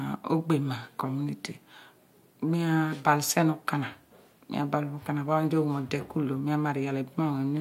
ogbema ko mite mia bal sien okana ma bal okana oony di oghal mo odekulo mi amaar iyal ibam anmuuny